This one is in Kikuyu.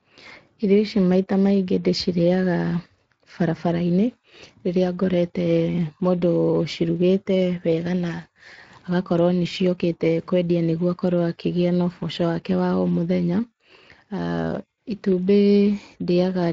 Irio ici maita maingĩ ndĩcirĩaga barabara-inĩ rĩrĩa ngorete mũndũ ũcirugĩte wega na agakorwo nĩcio ũkĩte kwendia nĩguo akorwo akĩgĩa na ũboco wake wa o mũthenya. Itumbĩ ndĩaga